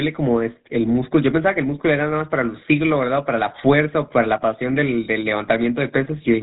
como es el músculo. Yo pensaba que el músculo era nada más para lucirlo, ¿verdad? Para la fuerza o para la pasión del, del levantamiento de pesas. Y yo digo,